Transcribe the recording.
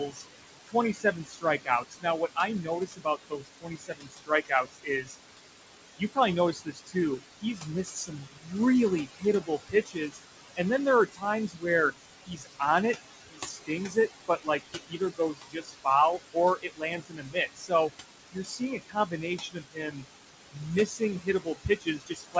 doubles, 27 strikeouts. Now what I notice about those 27 strikeouts is you probably noticed this too. He's missed some really hittable pitches and then there are times where he's on it, he stings it, but like it either goes just foul or it lands in a mitt. So you're seeing a combination of him missing hittable pitches just flat